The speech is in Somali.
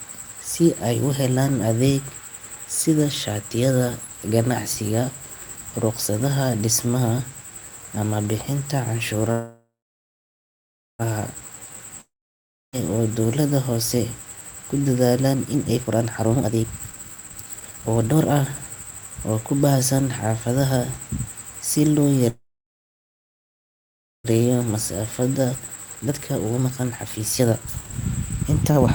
si ay u helaan adeeg sida shatiyada ganacsiga, rukhsadaha dhismaha, ama bixinta canshuuraha. oo dowladaha hoose ku dadaaleen in ay furaan xarumo adeeg oo dhowr ah oo ku baahsan xaafadaha si loo yareeyo masaafada dadka uga maqan xafiisyada. Intaa waxaa